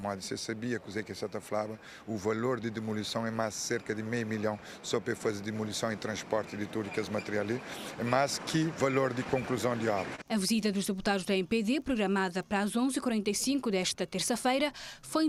mais você sabia que que é falava, o valor de demolição é mais cerca de meio milhão só para fazer demolição e transporte de tudo que é material ali, mas que valor de conclusão de obra. A visita dos deputados da MPD, programada para as 11h45 desta terça-feira, foi